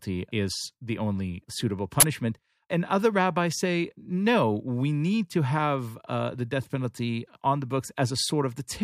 is the only suitable punishment. And other rabbis say, no, we need to have uh, the death penalty on the books as a sort of